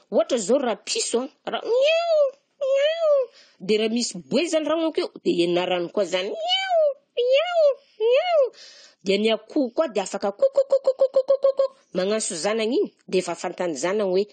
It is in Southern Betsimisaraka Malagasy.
ohatra zao rapiso a, ra- miaoo, miaoo, dia raha misy boeza an-dragno akeo dia ianarany koa zany miaoo, miaoo, miaoo, de ny akoho koa dia afaka kokokokokokokokoko magnanso zagnany igny de efa fantany zagnany hoe